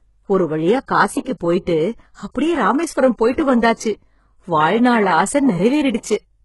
ஒருவழியா காசிக்கு போய்ட்டு அப்டியே ராமேஸ்வரம் போய்ட்டு வந்தாச்சு... வாழ்நாள் ஆச நிறைவேறிடுச்சு.